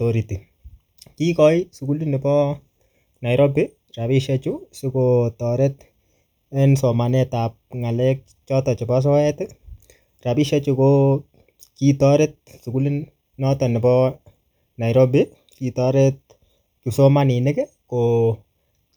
Authority. Kikochi sukulit nebo Nairobi rabisiek chu, sikotoret en somanetap ng'alek chotok chebo soet. Rabisikek chu ko kitoret sukulit noton nebo Nairobi. Kitoret kipsomaninik kochop